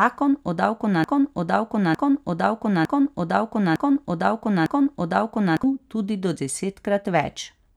Zakon o davku na tudi do desetkrat več.